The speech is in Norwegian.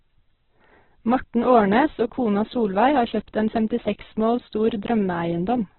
Morten Aarnes og kona Solveig har kjøpt en 56 mål stor drømmeeiendom.